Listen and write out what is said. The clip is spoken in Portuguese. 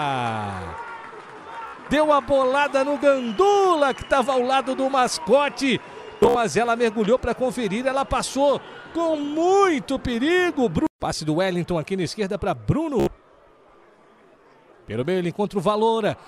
Deu a bolada no Gandula, que estava ao lado do mascote. Tomazella mergulhou para conferir, ela passou com muito perigo. Passe do Wellington aqui na esquerda para Bruno. Pelo meio ele encontra o Valora.